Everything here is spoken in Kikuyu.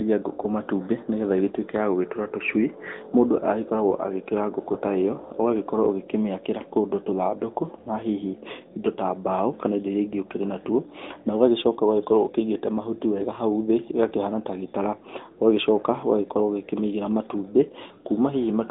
ngũkũ matumbĩ nĩgetha ĩgĩtuĩke nĩyagwatũra tũcui ,mũndũ agĩkoragwo agĩkĩoya ngũkũ ta ĩyo, ũgagĩkorwo ũkĩmĩakĩra kũndũ tũthandũkũ, na hihi indo ta mbao kana irĩ ingĩ irĩ na tuo, nogagĩcoka ũgagĩkorwo ũkĩnyita mahuti wega hau thĩ ĩrĩa ĩkĩhana na gĩtara, ũgagĩcoka ũgagĩkorwo ũkĩmĩigĩra matumbĩ kuuma hihi matumbĩ